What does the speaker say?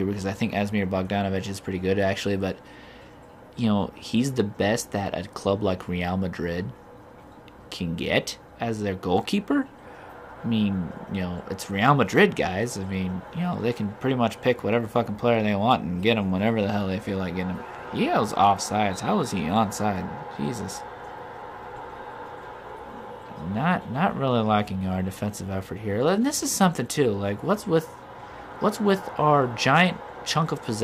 because I think Asmir Bogdanovic is pretty good actually, but you know, he's the best that a club like Real Madrid can get as their goalkeeper. I mean, you know, it's Real Madrid guys. I mean, you know, they can pretty much pick whatever fucking player they want and get him whenever the hell they feel like getting him. He was offsides. How was he onside? Jesus not not really lacking our defensive effort here. And this is something too. Like what's with what's with our giant chunk of